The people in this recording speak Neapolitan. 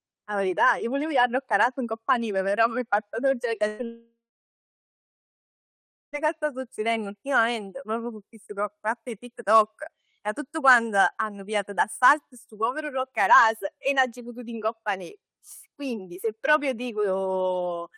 'A verità? Ij vulev ji a Roccaraso ngopp 'a neve, però m'è passat 'o genio, aggià ca sta succerenn ultimament, proprio cu chist fatt 'e Tik Tok, ca tutt quant hanno pigliat d'assalto stu povero Roccaraso e ij nun aggio potut ji ngopp 'a nev. Quindi se proprio devo